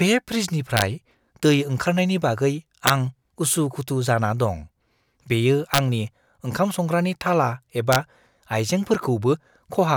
बे फ्रिजनिफ्राय दै ओंखारनायनि बागै आं उसु-खुथु जाना दं- बेयो आंनि ओंखाम-संग्रानि थाला एबा आइजेंफोरखौबो खहा